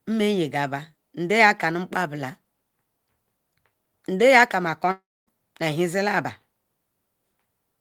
rmeyegaba ndeyakanu nukpabo ra nda yaka ehensi laba